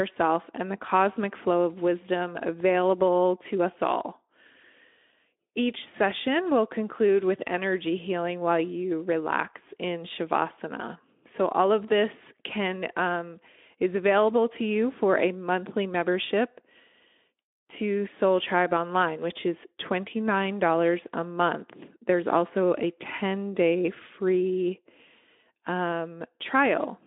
self and the cosmic flow of wisdom available to us all. Each session will conclude with energy healing while you relax in Shavasana. So all of this can um, is available to you for a monthly membership to Soul Tribe Online, which is $29 a month. There's also a 10 day free um, trial.